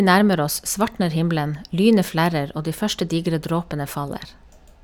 nærmer oss, svartner himmelen, lynet flerrer, og de første digre dråpene faller.